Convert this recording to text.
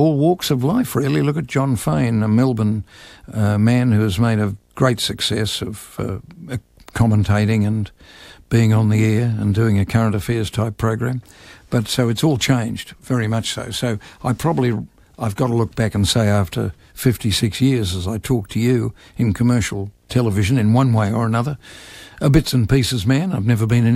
all walks of life, really. Look at Jon Faine, a Melbourne uh, man who has made a great success of uh, uh, commentating and being on the air and doing a current affairs type program. But so it's all changed, very much so. So I probably. I've got to look back and say, after 56 years, as I talk to you in commercial television in one way or another. A bits and pieces man. I've never been